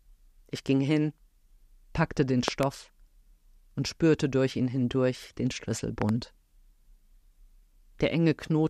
Ich ging hin, packte den Stoff und spürte durch ihn hindurch den Schlüsselbund. Der enge Knoten